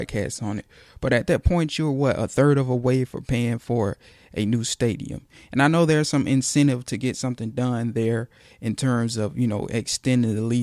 podcast on it. But at that point, you're what a third of a way for paying for a new stadium. And I know there's some incentive to get something done there in terms of you know extending the lease